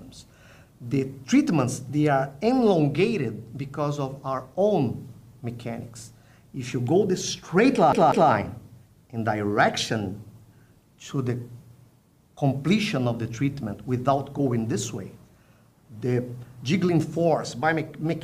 The treatments, they are elongated because of our own mechanics. If you go the straight line in direction to the completion of the treatment without going this way, the jiggling force by mechanics